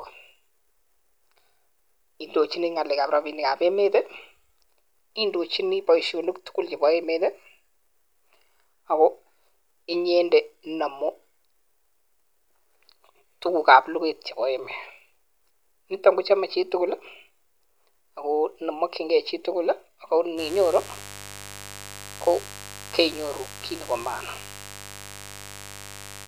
indochinii poishonik tugul chebo emet kotugul nitok kochame chitugul ako nginyoru KO kenyoru hii Nepo (maana)